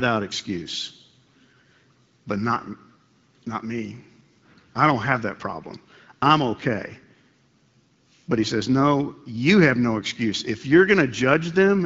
without excuse, but not, not me. I don't have that problem. I'm okay. But he says, No, you have no excuse. If you're going to judge them,